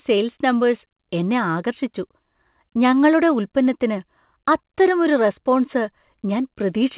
sales numbers എന്നെ ആകർഷിച്ചു, ഞങ്ങളുടെ ഉൽപ്പന്നത്തിന് അത്തരമൊരു റെസ്‌പോൺസ് ഞാൻ